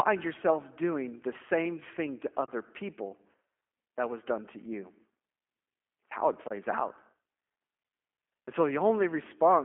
find yourself doing the same thing to other people that was done to you. It's how it plays out. And so the only response